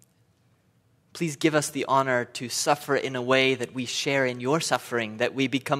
Please give us the honor to suffer in a way that we share in your suffering, that we become